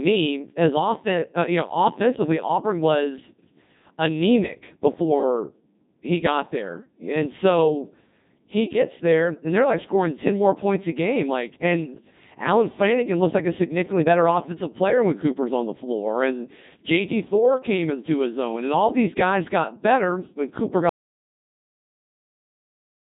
me as often uh, you know offensively Auburn was anemic before he got there. And so he gets there and they're like scoring 10 more points a game. Like, and Allen Flanigan looks like a significantly better offensive player when Cooper's on the floor. And JT Thor came into his own. And all these guys got better when Cooper got